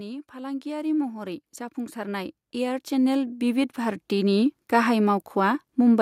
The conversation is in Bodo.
फालांगियारि महरै जाफुंसारनाय एयार चेनेल विविध भारतीनि गाहाय मावख'आ